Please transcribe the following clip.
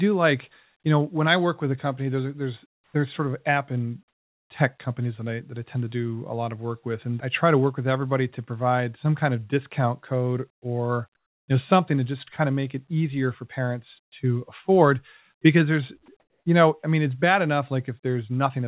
do like, you know, when I work with a company, there's, there's, there's sort of app and tech companies that I, that I tend to do a lot of work with. And I try to work with everybody to provide some kind of discount code or, you know, something to just kind of make it easier for parents to afford because there's, you know, I mean, it's bad enough, like if there's nothing